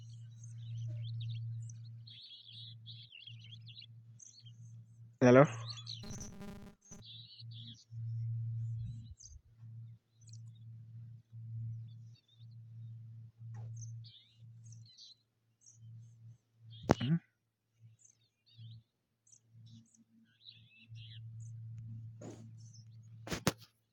Elo